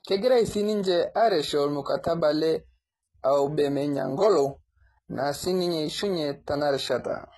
Kegirae sininye araesho ormukataba le aubemeyang'olo naa sininye aishunye tena rishata